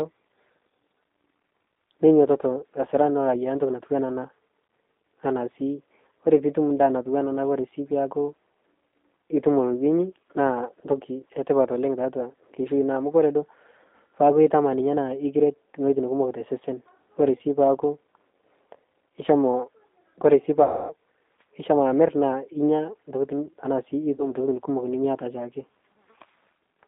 ninyototo alo ayiaya Entoki ore su pitum orkuenyi na entoki etipat tiatua enkishui ino amu ore duo peaku na ekiret nkolongi kumok tosesen ore peaku ishomo amir na inya ntokitin kumok nimiata oshiake